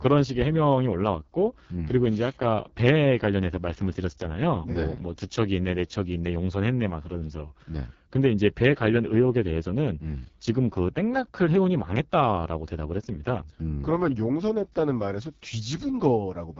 그런 식의 해명이 올라왔고, 음. 그리고 이제 아까 배 관련해서 말씀을 드렸잖아요 뭐, 네. 뭐, 뭐두 척이 있네, 네 척이 있네, 용선했네, 막 그러면서. 네. 근데 이제 배 관련 의혹에 대해서는 음. 지금 그 땡나클 해운이 망했다라고 대답을 했습니다. 음. 그러면 용선했다는 말에서 뒤집은 거라고